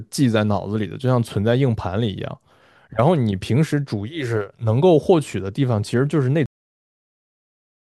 记在脑子里的，就像存在硬盘里一样。然后你平时主意识能够获取的地方，其实就是内